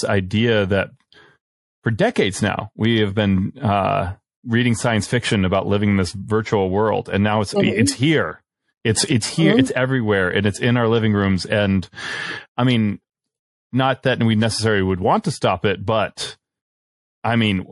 idea that for decades now we have been uh, reading science fiction about living in this virtual world, and now it's mm-hmm. it's here it's it's here, mm-hmm. it's everywhere, and it's in our living rooms. And I mean, not that we necessarily would want to stop it, but I mean,